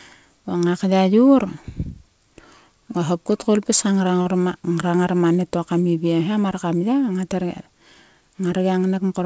o ngak yayor. nguak hop kut koul pis ka ngrang ngar ma nieto kam iviem he mar kam ya. Ngar gia ngnek mkor